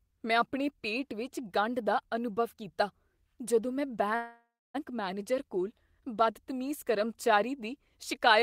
ਮੈਂ ਆਪਣੇ ਪੇਟ ਵਿੱਚ ਗੰਢ ਦਾ ਅਨੁਭਵ ਕੀਤਾ ਜਦੋਂ ਮੈਂ ਬੈਂਕ ਮੈਨੇਜਰ ਕੋਲ ਬਦਤਮੀਜ਼ ਕਰਮਚਾਰੀ ਦੀ ਸ਼ਿਕਾਇਤ